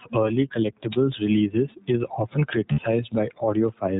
early Collectables' releases is often criticized by audiophiles.